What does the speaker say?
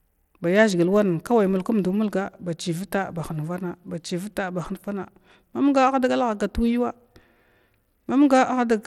ba yaʒhigl kawa wan vana ba chivta ba hahvana, ma mung aha dagala agatuk yuwa mamung